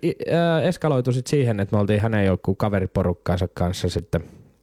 öö, eskaloitu sit siihen, että me oltiin hänen joku kaveriporukkaansa kanssa sitten